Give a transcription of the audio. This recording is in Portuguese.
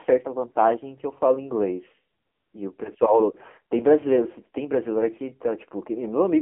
certa vantagem que eu falo inglês. E o pessoal. Tem brasileiro, tem brasileiro aqui, tá, tipo, que, nem meu amigo